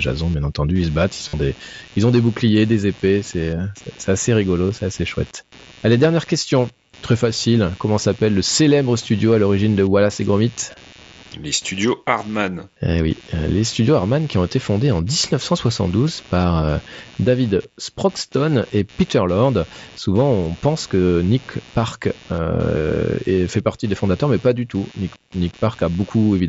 Jason, bien entendu, ils se battent, ils sont des, ils ont des boucliers, des épées, c'est assez rigolo, c'est assez chouette. Allez, dernière question, très facile. Comment s'appelle le célèbre studio à l'origine de Wallace et Gromit les studios Hardman. Eh oui, euh, les studios Hardman qui ont été fondés en 1972 par euh, David Sproxton et Peter Lord. Souvent, on pense que Nick Park euh, fait partie des fondateurs, mais pas du tout. Nick, Park a beaucoup